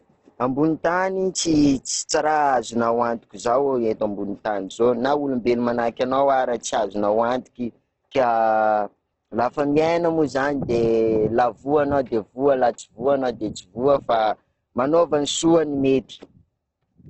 Ambonin'tany tsi tsi- tsa raha azonao antoky zao eto ambon'tany zao, na olombelo manahaky anao ara tsy azonao antoky, ka la fa miaina mo zany de la voa anao de voa de la tsy voa anao de tsy voa fa manaova ny soa no mety.